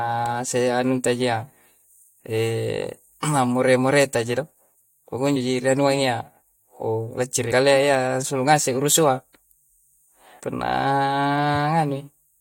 se' anu tajiya lamorre morre ta'jil, pokonjo ji narua ngiya oo ra'ci kaleya sulu ngase uru sua. Punnaa nganu i'